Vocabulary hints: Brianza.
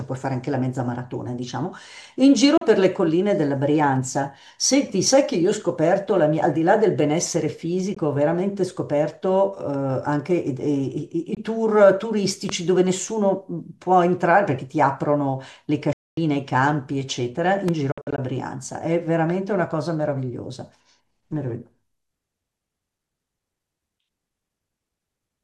puoi fare anche la mezza maratona, diciamo, in giro per le colline della Brianza. Senti, sai che io ho scoperto la mia, al di là del benessere fisico, ho veramente scoperto eh, anche i, i- i- i tour turistici dove nessuno mm, può entrare perché ti aprono le cascine, i campi, eccetera, in giro per la Brianza. È veramente una cosa meravigliosa. Meravigliosa.